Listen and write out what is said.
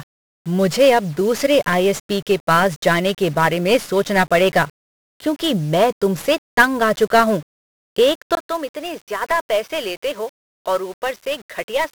मुझे अब दूसरे आई.एस.पी. के पास जाने के बारे में सोचना पड़ेगा, क्योंकि मैं तुमसे तंग आ चुका हूँ, एक तो तुम इतने ज़्यादा पैसे लेते हो और ऊपर से घटिया